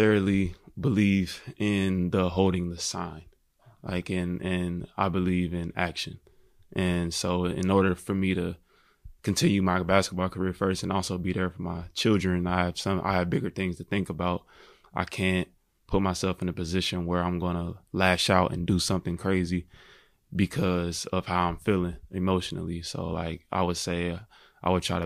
necessarily believe in the holding the sign. Like and and I believe in action. And so in order for me to continue my basketball career first and also be there for my children, I have some I have bigger things to think about. I can't put myself in a position where I'm going to lash out and do something crazy because of how I'm feeling emotionally. So like I would say uh, I would try to